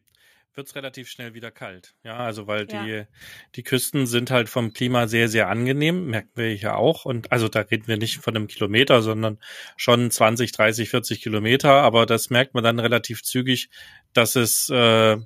wird's relativ schnell wieder kalt. Ja, also weil die, ja. die Küsten sind halt vom Klima sehr, sehr angenehm, merken wir ja auch. Und also da reden wir nicht von einem Kilometer, sondern schon 20, 30, 40 Kilometer. Aber das merkt man dann relativ zügig, dass es äh,